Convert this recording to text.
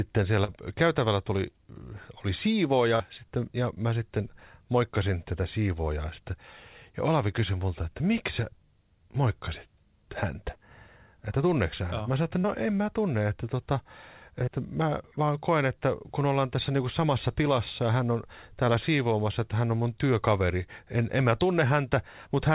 sitten siellä käytävällä tuli, oli siivooja sitten, ja mä sitten moikkasin tätä siivoojaa sitten. Ja Olavi kysyi multa, että miksi sä moikkasit häntä? Että tunneeko Mä sanoin, että no en mä tunne, että tota, että mä vaan koen, että kun ollaan tässä niin kuin samassa tilassa ja hän on täällä siivoamassa, että hän on mun työkaveri. En, en mä tunne häntä, mutta